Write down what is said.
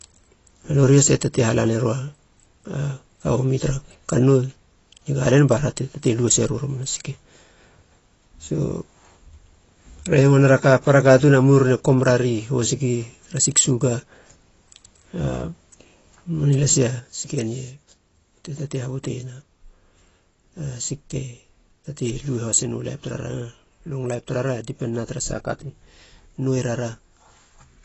nori hase tatei hala nario a ka omi. Tara kannou i gaden bara te tatei lu hasero nonei a siki, so re hengo nera ka para katuun a mou ren e kom rari i hosiki tara sik suka a nonei lasi a sike ni te tatei habute iena a sik te tatei lu hasenu laip tarara, long laip tarara depen na tara sahaka te noueierara,